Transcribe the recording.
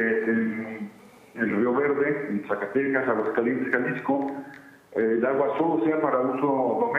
que en el Río Verde, en Zacatecas, Aguascalientes, Jalisco, eh, el agua solo sea para uso